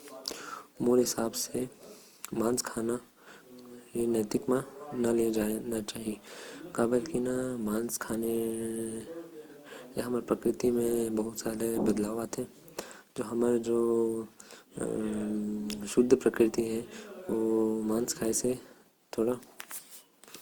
झिन है मांस खाना नैतिक नाही है। काबर की एकर से हमर प्रकृति अउ। पृवत्ति बदल जायल जो कि अच्छा बात नाही है। हमर किताब मन मे